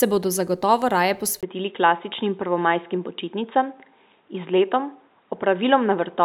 se bodo zagotovo raje posvetili klasičnim prvomajskim počitnicam, izletom, opravilom na